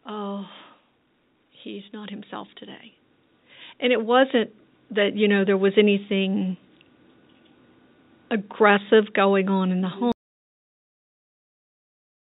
oh, he's not himself today. And it wasn't that, you know, there was anything aggressive going on in the home.